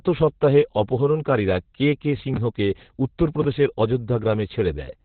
সপ্তাহে অপহরণকারীরা K K সিংহকে উত্তরপ্রদেশের অযোধ্যা গ্রামে ছেড়ে দেয়